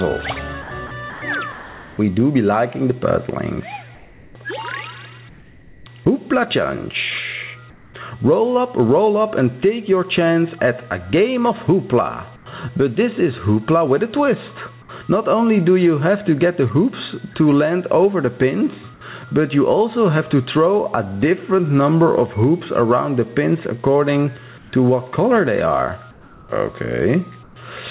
We do be liking the puzzlings. Hoopla chunch. Roll up, roll up and take your chance at a game of hoopla. But this is hoopla with a twist. Not only do you have to get the hoops to land over the pins, but you also have to throw a different number of hoops around the pins according to what color they are. Okay.